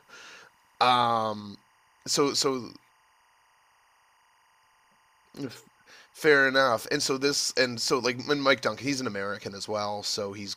Um, so so Fair enough. And so this, and so like, and Mike Duncan, he's an American as well, so he's